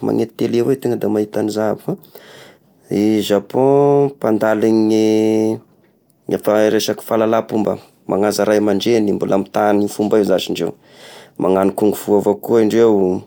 magnety tele avao tegna da mahita agnizao aby fa, i Japon mpandaligny ny fa-ny resaky fahalalam-pomba manaza ray aman-dreny, mbola mitahy ny fomba io zashy indreo, magnano kung fu avao koa indreo,